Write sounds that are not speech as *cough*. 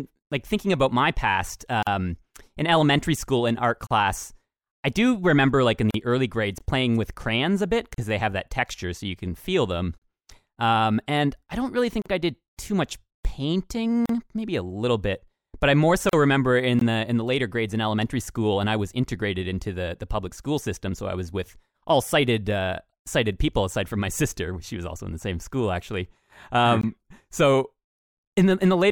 like thinking about my past um, in elementary school in art class. I do remember, like in the early grades, playing with crayons a bit because they have that texture, so you can feel them. Um, and I don't really think I did too much painting, maybe a little bit, but I more so remember in the in the later grades in elementary school, and I was integrated into the the public school system, so I was with all sighted uh, sighted people aside from my sister, she was also in the same school actually. Um, *laughs* so in the in the later